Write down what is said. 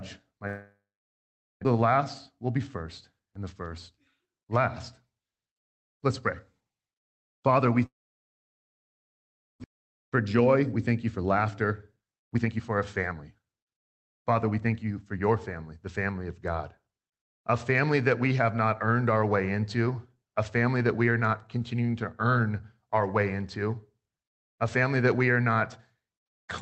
my So the last will be first, and the first last. Let's pray. Father, we for joy. We thank you for laughter. We thank you for a family. Father, we thank you for your family, the family of God, a family that we have not earned our way into, a family that we are not continuing to earn our way into, a family that we are not